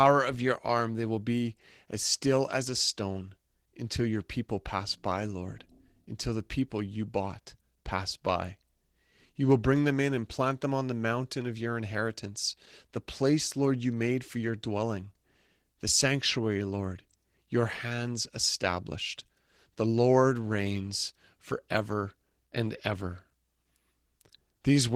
power of your arm, they will be as still as a stone until your people pass by, Lord, until the people you bought pass by. You will bring them in and plant them on the mountain of your inheritance, the place, Lord, you made for your dwelling the sanctuary, Lord, your hands established. The Lord reigns forever and ever. These